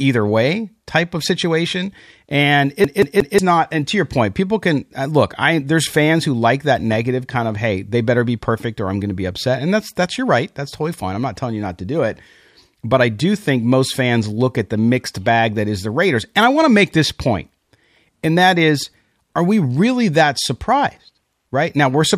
either way type of situation and it's not and to your point people can uh, look i there's fans who like that negative kind of hey they better be perfect or i'm going to be upset and that's that's your right that's totally fine i'm not telling you not to do it but i do think most fans look at the mixed bag that is the raiders and i want to make this point and that is are we really that surprised right now we're